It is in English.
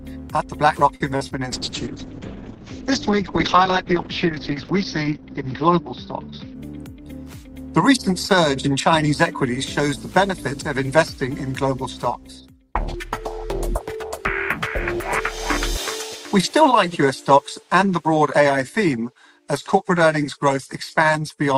at the BlackRock Investment Institute. This week, we highlight the opportunities we see in global stocks. The recent surge in Chinese equities shows the benefit of investing in global stocks. We still like U.S. stocks and the broad AI theme as corporate earnings growth expands beyond